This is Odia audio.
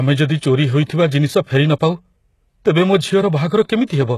ଆମେ ଯଦି ଚୋରି ହୋଇଥିବା ଜିନିଷ ଫେରି ନ ପାଉ, ତେବେ ମୋ ଝିଅର ବାହାଘର କେମିତି ହେବ।